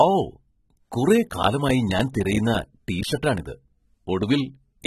! കുറെ കാലമായി ഞാൻ തിരയുന്ന ടി ഷർട്ടാണിത്. ഒടുവിൽ